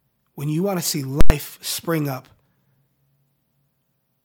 when you want to see life spring up